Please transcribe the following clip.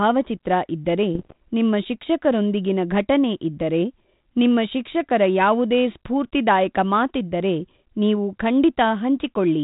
ಭಾವಚಿತ್ರ ಇದ್ದರೆ, ನಿಮ್ಮ ಶಿಕ್ಷಕರೊಂದಿಗಿನ ಘಟನೆ ಇದ್ದರೆ, ನಿಮ್ಮ ಶಿಕ್ಷಕರ ಯಾವುದೇ ಸ್ಫೂರ್ತಿದಾಯಕ ಮಾತಿದ್ದರೆ, ನೀವು ಖಂಡಿತಾ ಹಂಚಿಕೊಳ್ಳಿ.